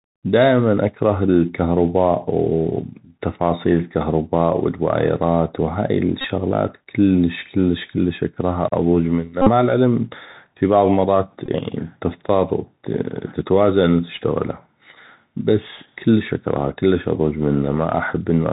دائما اكره الكهرباء وتفاصيل الكهرباء والوايرات وهاي الشغلات كلش كلش اكرهه اضوج منه مع العلم في بعض مرات تضطر تتوازه انو تشتغله بس كلش اكرهه كلش اضوج منه ما احب انو